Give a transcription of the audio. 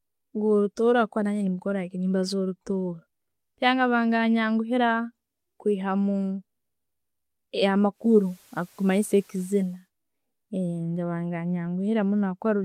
mpura orutooro habwokuba nanyowe mbaza orutooro kwihamu amakulu akumanyisa ekizina nebanjanguhira muno habwokuba ni